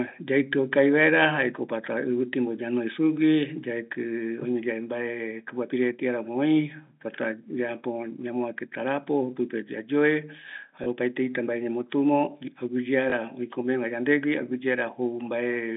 kavi vaera jaeko, opata ɨvɨ timbo ñanoe sugui, yaekɨ oime yave mbae tupapirereta oi iarambo, ñamoakɨ tarapo, jokogui yayoe, opaeteita mbae ñamotumo, aguiyeara oikomegua yandegui, aguiyeara jou